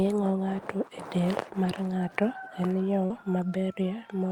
Yeng'o ng'ato e del mar ng'ato en yo maberie